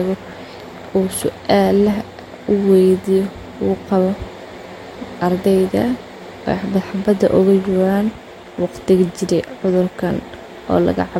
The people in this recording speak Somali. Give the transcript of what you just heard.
suala weydiyo ardayda oo xabad xabad ogajawaban cudurkan marku